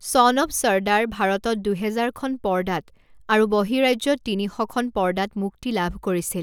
ছন of Sardaar ভাৰতত দুহেজাৰখন পৰ্দাত আৰু বহিঃৰাজ্যত তিনি শ খন পৰ্দাত মুক্তি লাভ কৰিছিল।